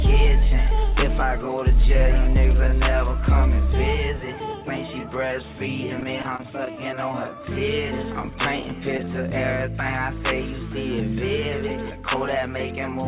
go to jail, you niggas are never come and visit. Think she breastfeeding me, I'm sucking on her titties. I'm painting picture everything I say, you see it vivid. Kodak making moves,